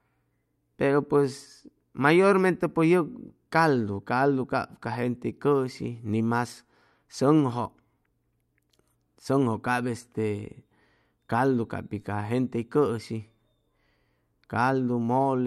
pero pues mayormente pues yʉg caldu caldu cap ca gente hʉy cʉshi ni mas sʉŋjʉ, sʉŋjʉ cap este caldu cap pi ca gente hʉy cʉshi caldu